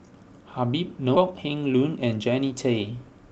Habib Noh Kok Heng Leun and Jannie Tay